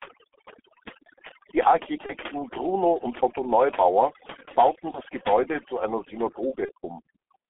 Die Architekten Bruno und Otto Neubauer bauten das Gebäude zu einer Synagoge um.